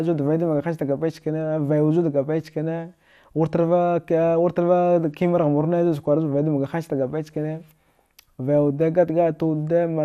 zudda vaidamga hanset gabɗai chkane vaiwud zud gabɗai chkane wutarva cameraghmurne zuchtakwar zud vaidamga hanset gabɗai chkine chkine vaiwude, gatagatwude